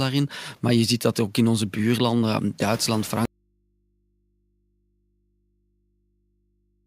daarin. Maar je ziet dat ook in onze buurlanden, hm, Duitsland, Frankrijk,